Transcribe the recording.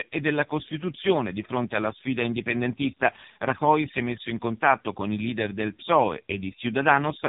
e della Costituzione di fronte alla sfida indipendentista. Rajoy si è messo in contatto con i leader del PSOE e di Ciudadanos